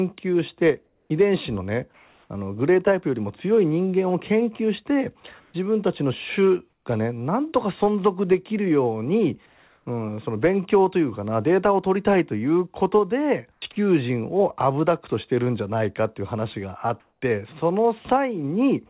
究して、遺伝子のね、あの、グレータイプよりも強い人間を研究して、自分たちの種がね、なんとか存続できるように、うん、その勉強というかな、データを取りたいということで、地球人をアブダクトしてるんじゃないかっていう話があって、その際に、